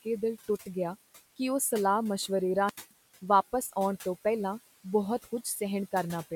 ਕੇ ਦਿਲ ਟੁੱਟ ਗਿਆ ਕਿ ਉਹ ਸਲਾਹ ਮਸ਼ਵਰੇ ਰਾਹੀਂ ਵਾਪਸ ਆਉਣ ਤੋਂ ਪਹਿਲਾਂ ਬਹੁਤ ਕੁੱਝ ਸਹਿਣ ਕਰਨਾ